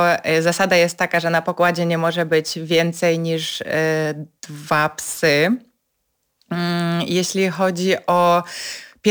y, zasada jest taka, że na pokładzie nie może być więcej niż y, dwa psy. Mm, jeśli chodzi o